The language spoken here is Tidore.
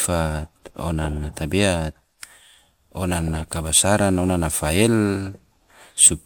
sifat, ona na tabeat, ona na kabasaran, ona na fael, supaya